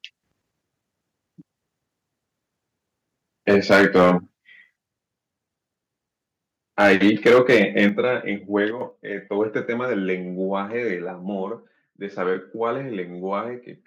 Exacto. Ahí creo que entra en juego eh, todo este tema del lenguaje del amor, de saber cuál es el lenguaje que